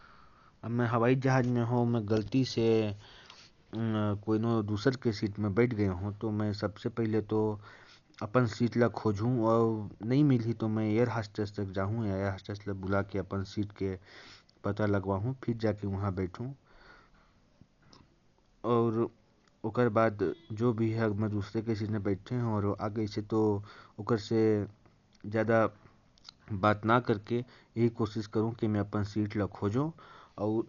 अगर मैं हवाई जहाज में हूं और गलती से दूसरे सीट पर बैठ गया हूं, तो सबसे पहले अपनी सीट को एयर होस्टेस की सहायता से खोजूंगा। फिर, जिस सीट पर बैठा हूं, उस व्यक्ति से ज्यादा बात न करते हुए, उनसे माफी मांगूंगा।